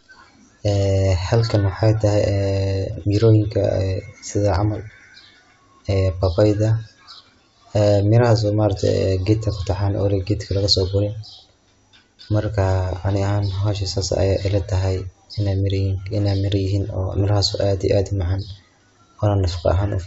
Ee halkan wxaytahay miroyinka sida camal ee babayda ee mirahas ee ma aragte gedka kutaxan gadka lagaso gurin marka ani ahan bahasha sas aya ilatahay inay mira yihin oo mirahas ad iyo ad u macan ona nafaqa ahan u